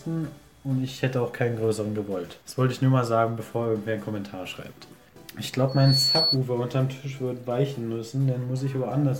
und ich hätte auch keinen größeren gewollt. Das wollte ich nur mal sagen, bevor irgendwer einen Kommentar schreibt. Ich glaube, mein Subwoofer unterm Tisch wird weichen müssen. Den muss ich woanders